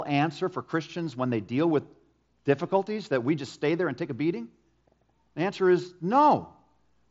answer for Christians when they deal with difficulties that we just stay there and take a beating? The answer is no.